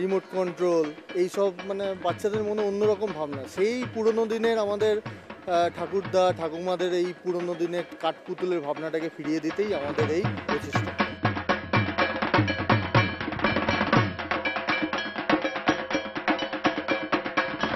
remote control এইসব মানে বাচ্চাদের মনে অন্যরকম ভাবনা সেই পুরনো দিনের আমাদের ঠাকুরদা ঠাকুমাদের এই পুরনো দিনের কাঠপুতুলের ভাবনাটাকে ফিরিয়ে দিতেই আমাদের এই প্রচেষ্টা